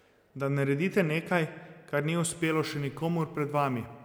Da naredite nekaj, kar ni uspelo še nikomur pred vami?